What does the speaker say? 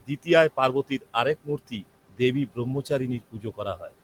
দ্বিতীয়ায় পার্বতীর আরেক মূর্তি দেবী ব্রহ্মচারিণীর পুজো করা হয়।